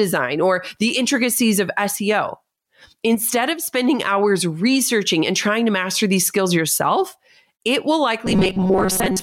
design or the intricacies of SEO. Instead of spending hours researching and trying to master these skills yourself, it will likely make more sense